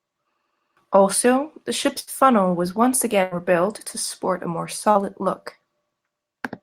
Also, the ship's funnel was once again rebuilt to sport a more solid look.